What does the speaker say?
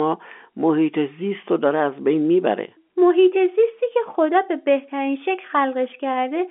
محیط زیست رو داره از بین میبره محیط زیستی که خدا به بهترین شکل خلقش کرده